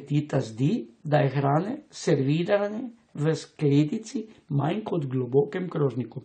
apetita zdi, da je hrane, servirane v skledici, manj kot v globokem krožniku.